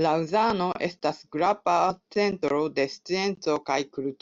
Laŭzano estas grava centro de scienco kaj